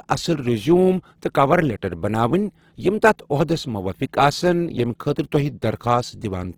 اصل رِیزیوٗم تہٕ cover letter بناوٕنۍ یِم تتھ عہدس موٲفِق آسن ییمہِ خٲطرٕ توہہ درخواست دِوان